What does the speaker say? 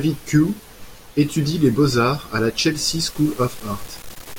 Kew étudie les beaux-arts à la Chelsea School of Art.